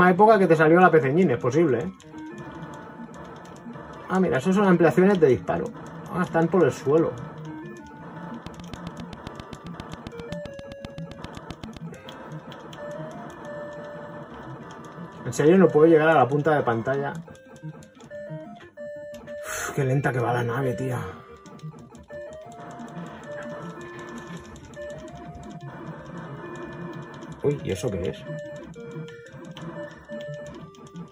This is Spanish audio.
época que te salió la PC es posible, ¿eh? Ah, mira, esas son ampliaciones de disparo. Ah, están por el suelo. En serio no puedo llegar a la punta de pantalla. qué lenta que va la nave, tía. Uy, ¿y eso qué es?